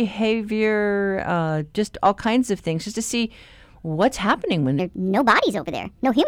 behavior, uh, just all kinds of things, just to see what's happening when there are no bodies over there, no human